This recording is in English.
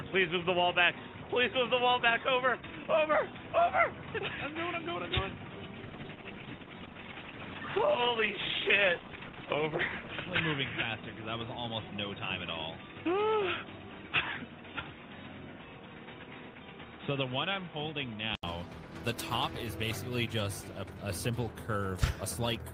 please move the wall back. Please move the wall back. Over, over, over. I'm doing. I'm doing. I'm doing. Holy shit! Over. Definitely moving faster because that was almost no time at all. so the one I'm holding now, the top is basically just a, a simple curve, a slight